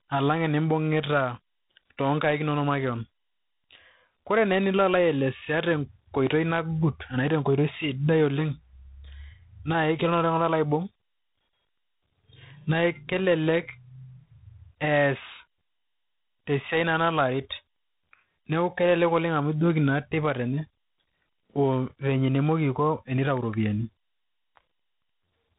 alang' inibung'ita too nnkaik inonok makewon. ore naa enilo aelesea te nkoitoi nang'ut, anashu te nkoitoi sidai oleng. naa kelo oltungani aibung' naa kelelk eas na tesiai nalo aid. kelekek oleng amu iliki na eneiko tenitayu iropiyiani.